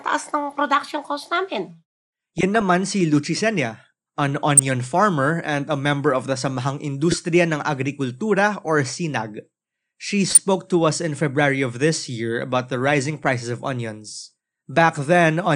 taas ng production cost namin. Yan naman si Luchisenia, an onion farmer and a member of the Samahang Industriya ng Agrikultura or SINAG. She spoke to us in February of this year about the rising prices of onions. Back then,